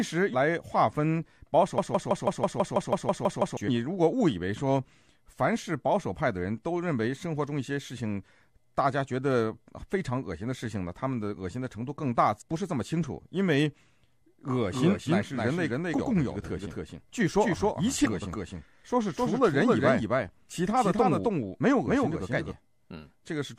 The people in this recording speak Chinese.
实来划分保守绝你如果误以为说，凡是保守派的人都认为生活中一些事情，大家觉得非常恶心的事情呢，他们的恶心的程度更大；自不是这么清楚。因为恶心乃是人类共有的一个特性。据说啊，一切个性，说是除了人以外，其他的动物没有恶心这个概念。嗯，这个是